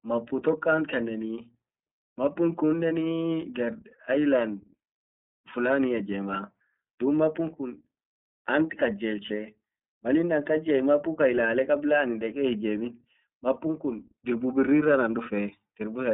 mappu tok ant kannenii, mappun kunnen ee gar island fulania ijemaa. Dub mappun kun ant kajelchee, malin an kajelch mappun kan ilale kabla an deke hiijemin mappun kun dirbu birriran an dufee. Dirbu